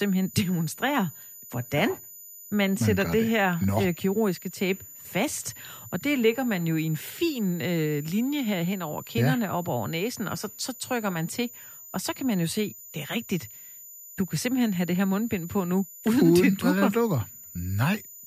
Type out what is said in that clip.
simpelthen demonstrerer, hvordan man, man sætter det, det her no. øh, kirurgiske tape fast. Og det ligger man jo i en fin øh, linje her hen over kinderne, ja. op over næsen, og så, så trykker man til, og så kan man jo se, det er rigtigt. Du kan simpelthen have det her mundbind på nu, uden, uden det dukker. Nej,